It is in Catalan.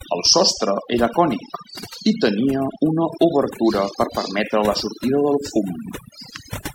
El sostre era cònic i tenia una obertura per permetre la sortida del fum.